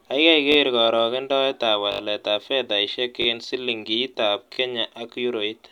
Kaigai keer karogendoetap waletap fedaisiek eng' silingiitap kenya ak euroit